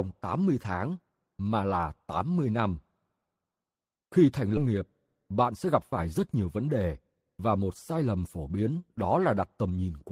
80 tháng mà là 80 năm. Khi thành lập nghiệp, bạn sẽ gặp phải rất nhiều vấn đề và một sai lầm phổ biến đó là đặt tầm nhìn